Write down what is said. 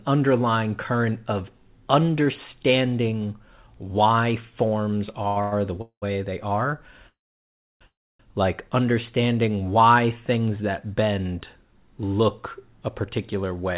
underlying current of understanding why forms are the way they are, like understanding why things that bend look a particular way,